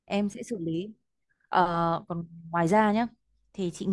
Em sẽ xử lý Ờ, còn ngoài ra nhé thì chị nghĩ